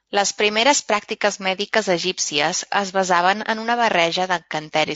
Les primeres pràctiques mèdiques egípcies es basaven en una barreja d'encanteris